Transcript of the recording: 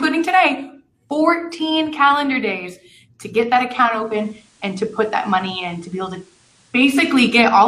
including today, 14 calendar days to get that account open and to put that money in to be able to basically get all